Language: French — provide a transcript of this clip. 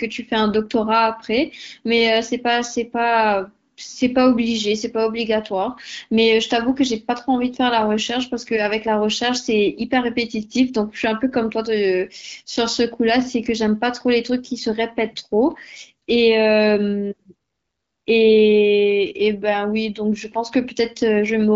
que tu fais un doctorat après, mais euh, c'est pas c'est pas c'est pas obligé, c'est pas obligatoire. Mais euh, je t'avoue que j'ai pas trop envie de faire la recherche parce qu'avec la recherche, c'est hyper répétitif. Donc je suis un peu comme toi de- sur ce coup-là, c'est que j'aime pas trop les trucs qui se répètent trop. Et euh, et, et ben oui, donc je pense que peut-être euh, je vais me